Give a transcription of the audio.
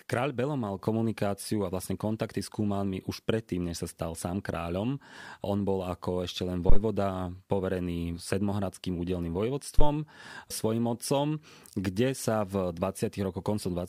kráľ Belo mal komunikáciu a vlastne kontakty s kumánmi už predtým, než sa stal sám kráľom. On bol ako ešte len vojvoda poverený sedmohradským údelným vojvodstvom svojim otcom, kde sa v 20. rokoch, koncom 20.